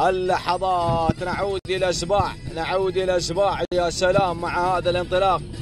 اللحظات نعود الى سباع نعود الى سباع يا سلام مع هذا الانطلاق